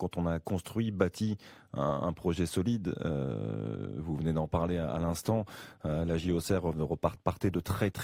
quand on a construit, bâti un, projet solide. Euh, vous venez d'en parler à, l'instant. Euh, la JOCR partait de très, très,